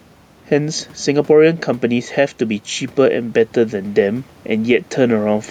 hence Singaporean companies have to be cheaper and better than them and yet turnaround